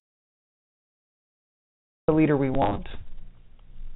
the leader we want.